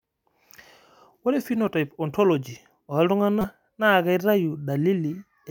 Ore Phenotype Ontology ooltung'anak naa keitayu dalili